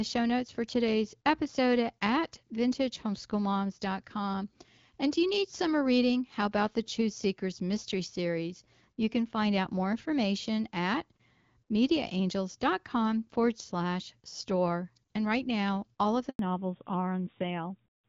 the show notes for today's episode at vintagehomeschoolmoms.com. And do you need summer reading? How about the Truth Seekers Mystery Series? You can find out more information at mediaangels.com forward slash store and right now all of the novels are on sale.